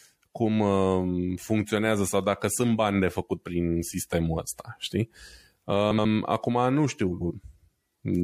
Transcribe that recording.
cum uh, funcționează sau dacă sunt bani de făcut prin sistemul ăsta, știi? Um, acum nu știu, nu